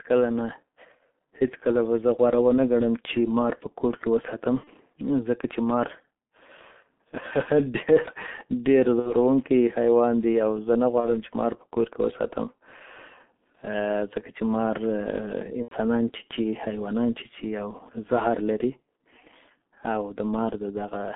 کله نه هیڅ کله به غوره ونه ګڼم چی مار په کور کی وساتم ځکه چی مار هههه ډیر ډیر زورونکی حیوان دی او زه نه غواړم چی مار په کور کی وساتم اا ځکه چی مار انسان چیچی حیوانان چیچی زهر لری اود مار ددغه